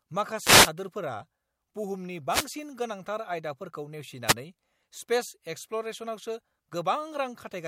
माखासे हादोरफोरा बुहुमनि बांसिन गोनांथार आयदाफोरखौ नेवसिनानै स्पेस एक्सप्ल'रेसनआवसो गोबां रां